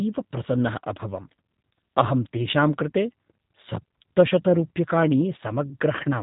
अतीव प्रसन्नः अभवम्, अहं तेषां कृते सप्तशतरूप्यकाणि समग्रह्णाम्।